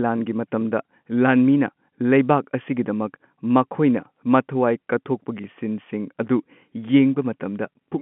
ꯂꯥꯟꯒꯤ ꯃꯇꯝꯗ ꯂꯥꯟꯃꯤꯅ ꯂꯩꯕꯥꯛ ꯑꯁꯤꯒꯤꯗꯃꯛ ꯃꯈꯣꯏꯅ ꯃꯊ꯭ꯋꯥꯏ ꯀꯠꯊꯣꯛꯄꯒꯤ ꯁꯤꯟꯁꯤꯡ ꯑꯗꯨ ꯌꯦꯡꯕ ꯃꯇꯝꯗ